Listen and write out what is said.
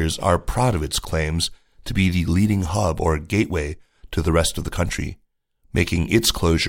are proud of its claims to be the leading hub or gateway to the rest of the country, making its closure